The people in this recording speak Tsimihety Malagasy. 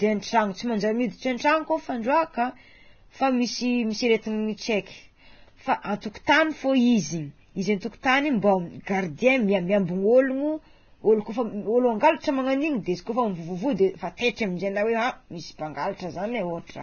tragno, tsy manjary miditry an-tragno fô fandroàka, fa misy misy aretiny tsy aiky fa an-tokotany fô izy, izy an-tokotany igny mbô mi-gardien miambi- miambin'ologno olo kôfa ôlo angalatra magnan'igny de izy kôfa mivovo de tetry amizay ana hoe ha misy mpangalatra zany e ôhatra.